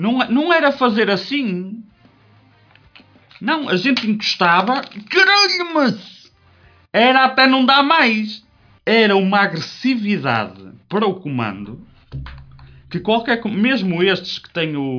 Não, é, não era fazer assim, não, a gente encostava, caralho-me-se! Era até não dar mais! Era uma agressividade para o comando que qualquer. Mesmo estes que têm